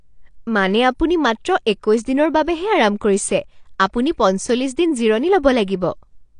মানে আপুনি মাত্ৰ একৈছ দিনৰ বাবেহে আৰাম কৰিছে? আপুনি পঞ্চল্লিছ দিন জিৰণি ল'ব লাগিব।